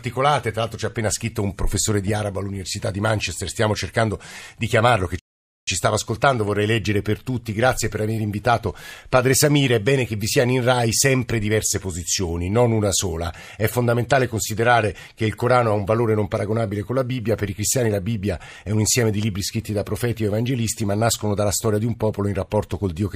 articolate, tra l'altro ci ha appena scritto un professore di arabo all'Università di Manchester, stiamo cercando di chiamarlo, che ci stava ascoltando, vorrei leggere per tutti, grazie per aver invitato padre Samir, è bene che vi siano in RAI sempre diverse posizioni, non una sola, è fondamentale considerare che il Corano ha un valore non paragonabile con la Bibbia, per i cristiani la Bibbia è un insieme di libri scritti da profeti o evangelisti, evangelisti, ma nascono dalla storia di un popolo in rapporto col Dio che